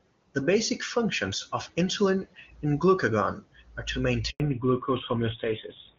The basic functions of insulin and glucagon are to maintain glucose homeostasis.